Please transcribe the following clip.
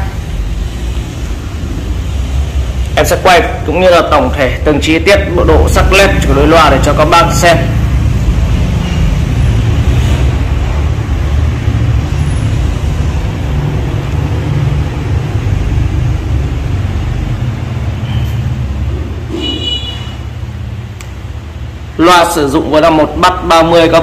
em sẽ quay cũng như là tổng thể từng chi tiết bộ độ sắc led của đôi loa để cho các bác xem loa sử dụng với là một bắt 30 các